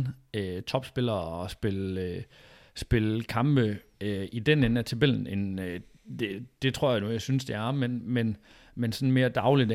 øh, topspillere og spille... Øh, spille kampe øh, i den ende af tabellen, end øh, det, det tror jeg nu, jeg synes, det er, men, men, men sådan mere dagligdagen,